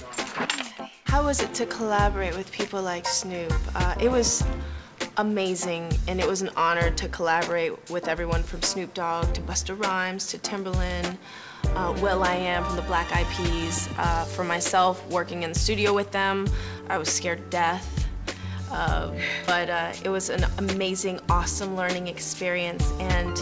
How was it to collaborate with people like Snoop? Uh, it was amazing, and it was an honor to collaborate with everyone from Snoop Dogg to Busta Rhymes to Timbaland, uh, will.i.am from the Black Eyed Peas. Uh, for myself, working in the studio with them, I was scared to death. Uh, but uh, it was an amazing, awesome learning experience, and